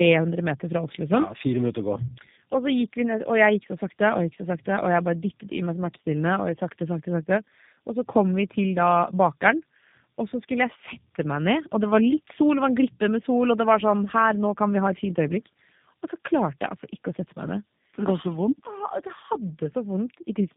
300 meter fra oss, liksom. Ja, fire minutter å gå. Og så gikk vi ned, og jeg gikk så sakte, og jeg gikk så sakte, og jeg bare dyttet i meg smertestillende, og jeg sakte, sakte, sakte. Og så kom vi til da bakeren, og så skulle jeg sette meg ned, og det var litt sol, det var en glippe med sol, og det var sånn her, nå kan vi ha et fint øyeblikk. Og så klarte jeg altså ikke å sette meg ned. Fordi det var så vondt? Ah, det hadde så vondt i tissen